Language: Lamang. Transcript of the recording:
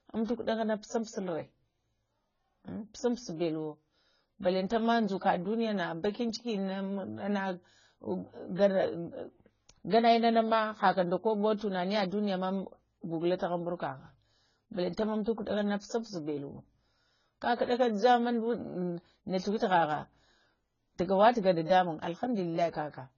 mutuku ɗakə nə nə pun-pusulurə, pusun bəɗuwo bəlantara ma ŋdzukə duniya nə ɓakin aiki na nə ghanda innə mə həkə ɗa koɓoywo tunaniyə duniya ma gugulə taghaŋ ŋɓurəu kəhə balantanəmə matuku ɗəkanə mə pusuŋ-pusuɓə ləwo kəkudəkə jəmmə də ghluwituhə taghava təghava dədəmuŋm alhamdulillahi kəkə